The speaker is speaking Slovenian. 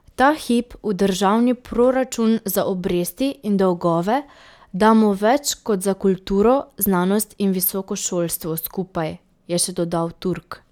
Ta hip v državni proračun za obresti in dolgove damo več kot za kulturo, znanost in visoko šolstvo skupaj, je še dodal Turk.